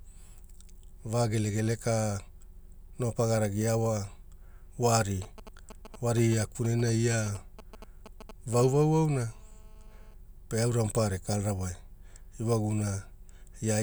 vaa gelegele ka noo pagara gia wa, Wari. Wari ia kunenai ia vauvau auna, pe aura mapaara ekalarawai, iwaguna ia ai